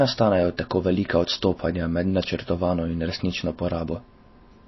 nastanejo tako velika odstopanja med načrtovano in resnično porabo?